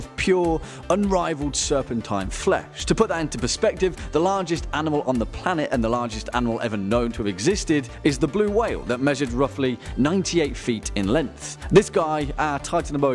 pure, unrivaled serpentine flesh. To put that into perspective, the largest animal on the planet and the largest animal ever known to have existed is the blue whale that measured roughly 98 feet in length. This guy, our titanoboa